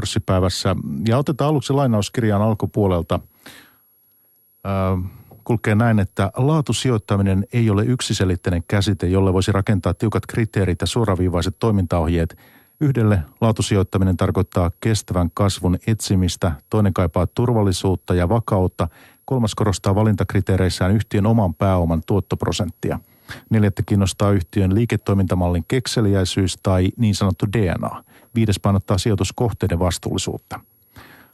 pörssipäivässä. Ja otetaan aluksi lainauskirjan alkupuolelta. Öö, kulkee näin, että laatusijoittaminen ei ole yksiselitteinen käsite, jolle voisi rakentaa tiukat kriteerit ja suoraviivaiset toimintaohjeet – Yhdelle laatusijoittaminen tarkoittaa kestävän kasvun etsimistä, toinen kaipaa turvallisuutta ja vakautta, kolmas korostaa valintakriteereissään yhtiön oman pääoman tuottoprosenttia. Neljättä kiinnostaa yhtiön liiketoimintamallin kekseliäisyys tai niin sanottu DNA. Viides painottaa sijoituskohteiden vastuullisuutta.